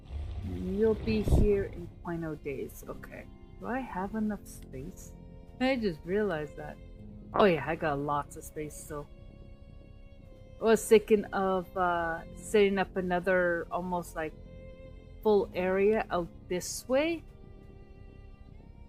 You'll be here in 0.0 days. Okay. Do I have enough space? I just realized that. Oh yeah, I got lots of space still. I was thinking of uh, setting up another almost like full area out this way.